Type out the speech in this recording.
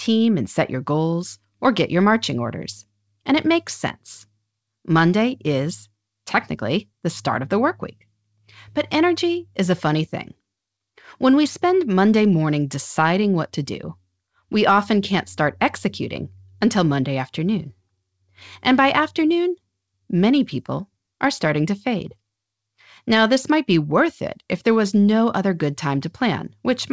team and set your goals or get your marching orders. And it makes sense. Monday is, technically, the start of the work week. But energy is a funny thing. When we spend Monday morning deciding what to do, we often can't start executing until Monday afternoon. And by afternoon, many people are starting to fade. Now, this might be worth it if there was no other good time to plan, which